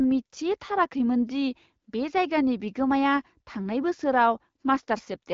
मिथिथाराखैमोन दि बे जायगानि बिगोमाया थांनाय बोसोराव मास्टरशेफ